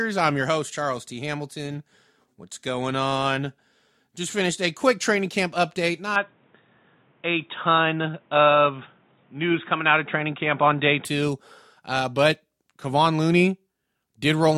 I'm your host, Charles T. Hamilton. What's going on? Just finished a quick training camp update. Not a ton of news coming out of training camp on day two, uh, but Kevon Looney did roll